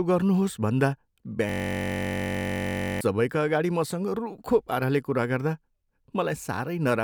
गर्नुहोस् भन्दा ब्याङ्कका सबैका अगाडि मसँग रुखो पाराले कुरा गर्दा मलाई सारै